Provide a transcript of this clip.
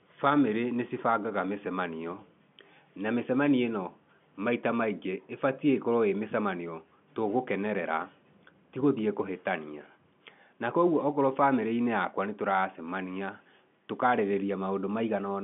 Bamĩrĩ nĩ cibangaga mĩcemanio, na mĩcemanio ĩno maita maingĩ ĩbatiĩ ĩkorwo ĩ mĩcemanio tũgũkenerera, ti gũthiĩ kũhĩtania. Na kwoguo okorwo bamĩrĩ-inĩ yakwa nĩ tũracemania, tũkaarĩrĩria maũndũ maigana